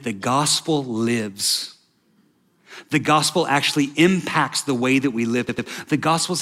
the gospel lives. The gospel actually impacts the way that we live. The gospel is